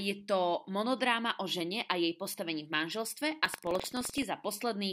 je to monodráma o žene a jej postavení v manželstve a spoločnosti za posledných